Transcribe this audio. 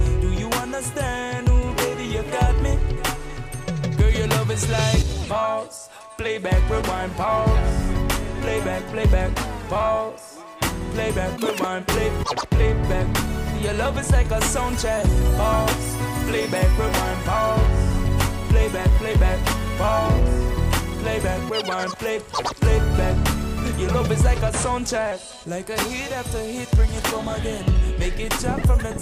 Do you understand? Ooh, baby, you got me. Girl, your love is like pause. Playback, rewind, pause. Playback, playback, pause. Playback, rewind, play, playback. Your love is like a soundtrack. Pause. Playback, rewind, pause. Playback, playback, pause. Playback, rewind, play, playback. Your love is like a soundtrack Like a hit after hit, bring it home again Make it jump from the